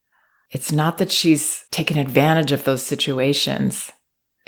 it's not that she's taken advantage of those situations.